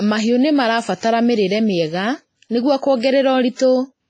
Mahiũ nĩmarabatara mĩrĩre mĩega nĩguo kuongerea ũritũ